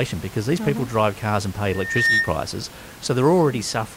because these people uh-huh. drive cars and pay electricity prices. So they're already suffering.